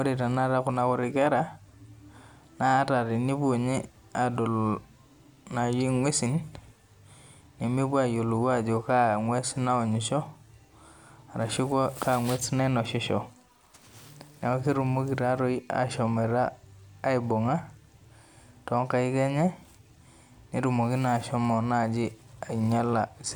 ore tenakata kuna kutitik kera naa atatenepuo naji adol ingwesin , nemepuo ayiolou ajo kaa ngwes naonyisho arashu kaa ngwes nainosisho , niaku ketumoki taa toi ashomo aibunga toonkaik enye netumoki nai ashomo naji ainyiala